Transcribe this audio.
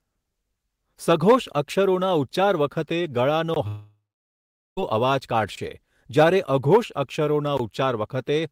સઘોષ અક્ષરોના ઉચ્ચાર વખતે ગળાનો અવાજ કાઢશે જ્યારે અઘોષ અક્ષરોના ઉચ્ચાર વખતે